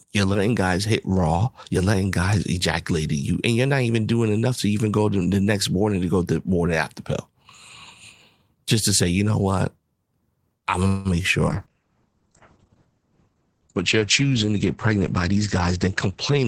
You're letting guys hit raw. You're letting guys ejaculate at you. And you're not even doing enough to even go to the next morning to go to morning after pill. Just to say, you know what? I'm going make sure but you're choosing to get pregnant by these guys then complaining